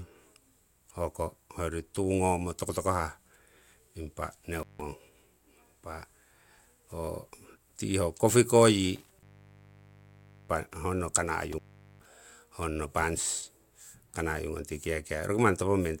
hoyori tuu ngomo tokotokohah impa neungong, tea ho kopiko yi honno buns kana'yu honno buns kana'yungong ti kiakia. Roki manni topo meng